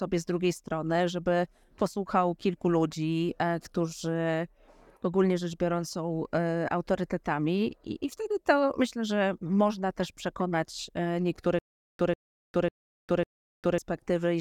sobie z drugiej strony, żeby posłuchał kilku ludzi, którzy ogólnie rzecz biorąc są autorytetami, i, i wtedy to myślę, że można też przekonać niektórych perspektywy i